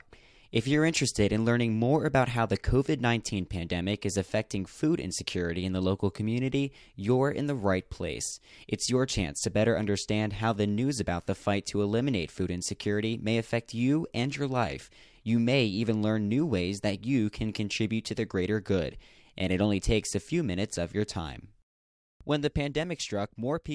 If you're interested in learning more about how the COVID 19 pandemic is affecting food insecurity in the local community, you're in the right place. It's your chance to better understand how the news about the fight to eliminate food insecurity may affect you and your life. You may even learn new ways that you can contribute to the greater good, and it only takes a few minutes of your time. When the pandemic struck, more people